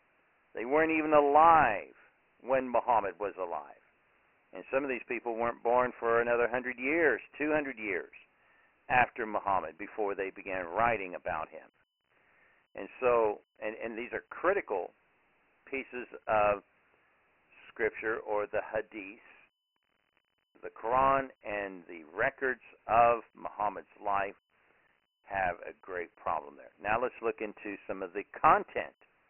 They weren't even alive when Muhammad was alive. And some of these people weren't born for another 100 years, 200 years after Muhammad before they began writing about him. And so, and, and these are critical pieces of scripture or the hadiths, the Quran and the records of Muhammad's life have a great problem there. Now let's look into some of the content